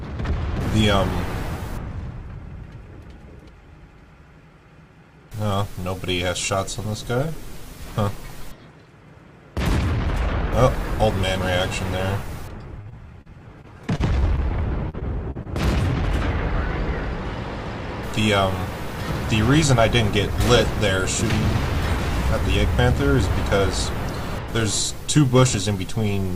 The, um... No, nobody has shots on this guy. Huh. Oh, old man reaction there. The um, the reason I didn't get lit there shooting at the Egg Panther is because there's two bushes in between